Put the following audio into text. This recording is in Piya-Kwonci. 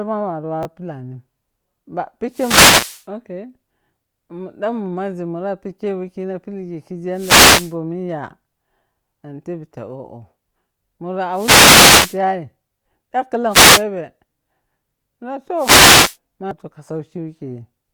ma mari wawu pilani ba pikke um ok, ɗan mun maȝi mura pikke wekina pilgi kiȝi yadda whe pilgi bomin ya? Ɗan tebi ta oh-oh, mura a wini whe wannan tiya ya? Ɗagkhutsuku pebe mura toh, ma wattun ka sauki wukei.